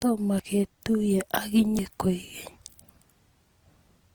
tomo ketuun akinyi kogeny